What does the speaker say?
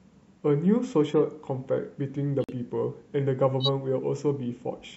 a new social compact between the people and the government will also be forged